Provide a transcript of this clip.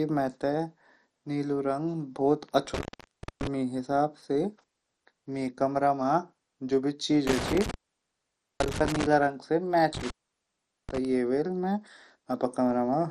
नीलू रंग बहुत अछू मेरा कमर जू भी चीज नीला रःग से मैच ये वजह से मि